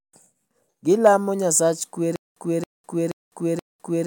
Gilamo nyasach kwere